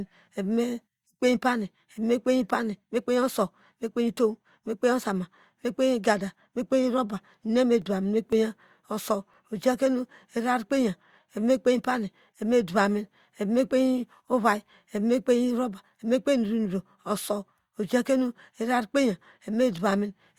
eva mekpei pani urso ojakenu irara kpeyam eva mekpei pani evame dov amin eva mekpei ovai eva mekpei rubber eva mekper inuvro inuvro urso ojake nu irara eva medou amin